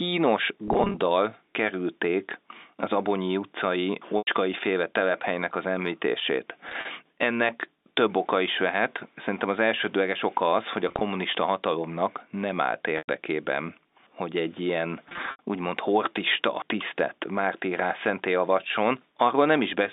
kínos gonddal kerülték az Abonyi utcai, Ocskai félve telephelynek az említését. Ennek több oka is lehet. Szerintem az elsődleges oka az, hogy a kommunista hatalomnak nem állt érdekében hogy egy ilyen úgymond hortista tisztet mártírá szenté avatson. Arról nem is